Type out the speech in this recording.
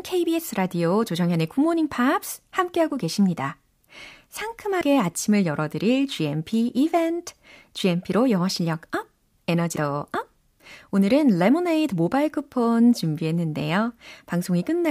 KBS 라디오 조정현의 굿모닝 팝스 함께하고 계십니다. 상큼하게 아침을 열어드릴 GMP 이벤트. GMP로 영어 실력 업, 에너지도 업, 오늘은 레모네이드 모바일 쿠폰 준비했는데요. 방송이 끝나기